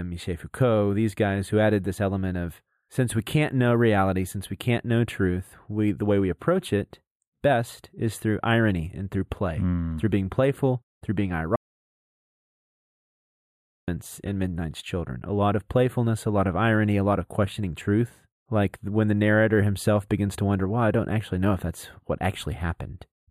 Michel Foucault, these guys who added this element of since we can't know reality, since we can't know truth, we the way we approach it best is through irony and through play, mm. through being playful, through being ironic. elements in Midnight's Children. A lot of playfulness, a lot of irony, a lot of questioning truth. Like when the narrator himself begins to wonder, well, I don't actually know if that's what actually happened.